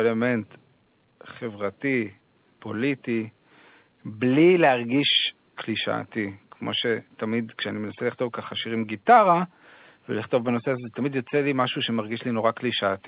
אלמנט חברתי, פוליטי, בלי להרגיש קלישאתי. כמו שתמיד כשאני מנסה לכתוב ככה שירים גיטרה, ולכתוב בנושא הזה, זה תמיד יוצא לי משהו שמרגיש לי נורא קלישאתי,